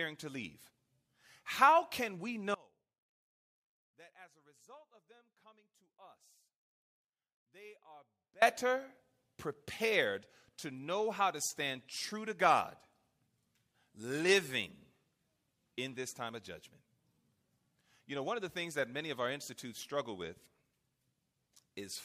to leave, how can we know better prepared to know how to stand true to God living in this time of judgment? You know, one of the things that many of our institutes struggle with is